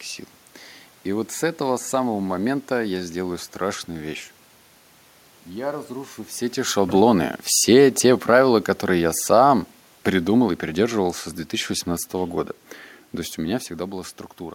сил». И вот с этого самого момента я сделаю страшную вещь. Я разрушу все те шаблоны, все те правила, которые я сам придумал и придерживался с 2018 года. То есть у меня всегда была структура.